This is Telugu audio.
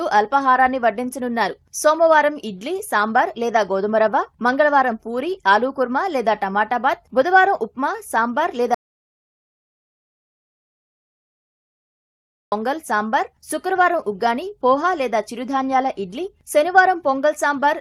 అల్పాహారాన్ని వడ్డించనున్నారు సోమవారం ఇడ్లీ సాంబార్ లేదా గోధుమ రవ్వ మంగళవారం పూరి ఆలూ కుర్మా లేదా టమాటా బాత్ బుధవారం ఉప్మా సాంబార్ లేదా పొంగల్ సాంబార్ శుక్రవారం ఉగ్గాని పోహా లేదా చిరుధాన్యాల ఇడ్లీ శనివారం పొంగల్ సాంబార్